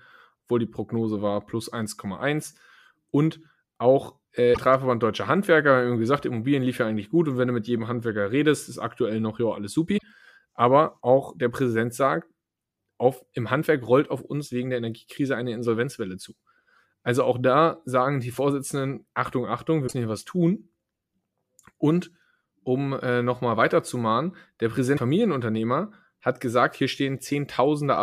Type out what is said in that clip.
obwohl die Prognose war plus 1,1. Und auch äh, Zentralverband Deutscher Handwerker haben gesagt, Immobilien lief ja eigentlich gut und wenn du mit jedem Handwerker redest, ist aktuell noch, ja, alles supi. Aber auch der Präsident sagt, auf, im Handwerk rollt auf uns wegen der Energiekrise eine Insolvenzwelle zu. Also auch da sagen die Vorsitzenden, Achtung, Achtung, hier was tun. Und um äh, nochmal weiterzumahnen, der Präsident Familienunternehmer hat gesagt, hier stehen Zehntausende